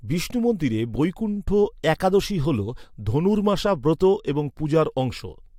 বিষ্ণু মন্দিরে বৈকুণ্ঠ একাদশী হল ধনুর্মাসা ব্রত এবং পূজার অংশ।